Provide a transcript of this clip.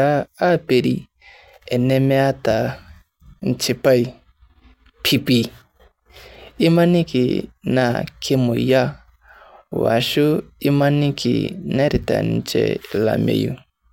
aperi, enemeeta enchipai pipii, imaniki naa kemoyia washu nearita ninche olameyu.